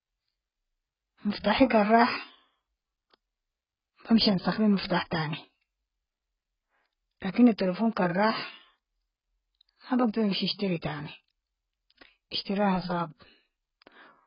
مفتاحي كان راح، بمشي انسخ لي مفتاح تاني، لكن التلفون كان راح ما بقدر امشي اشتري تاني، اشتراها صعب،